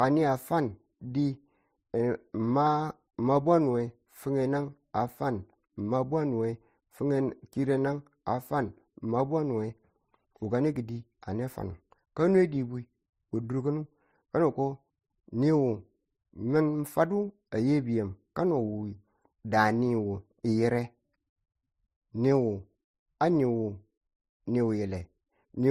ka ni a fan di ng ma ma bwanu nge fineneng a fan ng ma bwanu nge fineng kirenang a fan ng ma bwanu nge wukane ki̱di ane fanu ka nwe dibwi we durki̱nu kano ko niwu man mi̱ fadu a yebi yam kano wuyi da niwu yire niwu a niwu ni wile